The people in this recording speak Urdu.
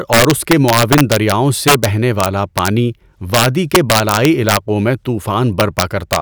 اور اس کے معاون دریاؤں سے بہنے والا پانی وادی کے بالائی علاقوں میں طوفان برپا کرتا۔